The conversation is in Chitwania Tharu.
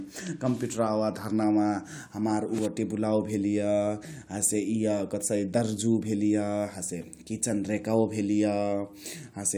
कम्पुटरवा धर्ना हमार उअ टेबुलावा भेलिय । हसे इअ कथसाइ दर्जुवा भेलिय हसे किचेन रेकवा भेलिय । हसे